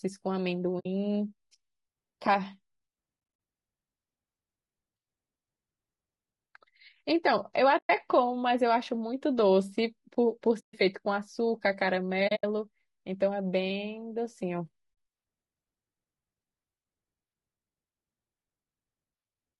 com amendoim. Ca- Então, eu até como, mas eu acho muito doce por, por feito com açúcar, caramelo. Então é bem docinho.